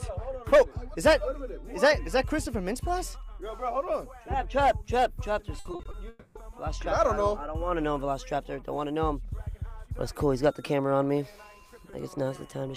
Oh, is that is that is that Christopher Mintz Yo, bro, hold on. Trap, Trap, Trap, Traptor's cool. You Velociraptor. I don't know. I don't, don't want to know him, Velociraptor. Don't want to know him. But it's cool. He's got the camera on me. I guess now's the time to